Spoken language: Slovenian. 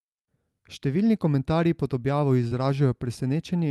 Številni komentarji pod objavo izražajo presenečenje